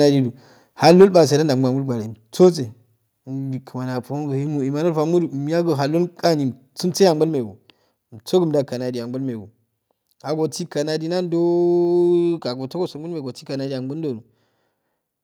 ndo ko halddo ilpase jo ndagumo angol gwanedo umtsosey umgo kmani afomo ikana gi faguma umyagul hallo gani umssumbi angol megu ah osi kahdo nandoom osongol megu osi kana di anguldodo